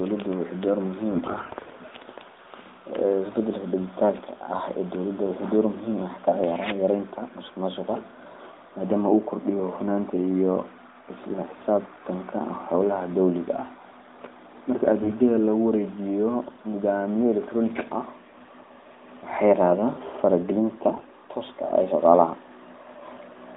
dijitaalka ah ee dowladda wuxuu door muhiim ah ka ciyaaraa yareynta musuqmaasuqa, maadaama uu kordhiyo hufnaanta iyo isla xisaabtanka howlaha dowliga ah. Marka adeegyada lagu wareejiyo nidaamyo elektaroonig ah, waxaa yaraada faragelinta tooska ah ee shaqaalaha,